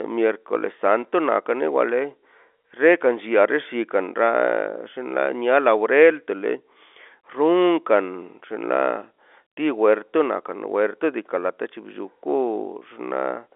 miercoles santo naꞌ kane waḻe rrekan llia relli kan rra xinḻa nia laurel to ḻe rrunkan llen ḻa tiwer tonaꞌ kano wer tedikaꞌ ḻa techillo kon xnaꞌ